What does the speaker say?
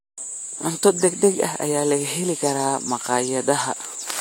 Cunto degdeg ah ayaa laga heli karaa makhaayadaha.